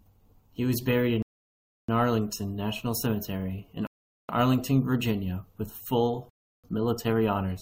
He was buried in Arlington National Cemetery in Arlington, Virginia, with full military honors.